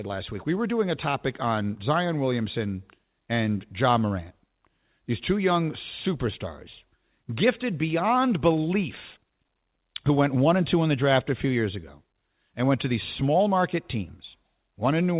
last week. We were doing a topic on Zion Williamson and Ja Morant, these two young superstars, gifted beyond belief, who went one and two in the draft a few years ago and went to these small market teams one in New